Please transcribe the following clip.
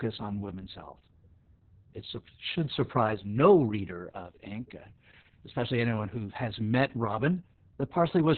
on women's health. It su- should surprise no reader of Inc., especially anyone who has met Robin, that Parsley was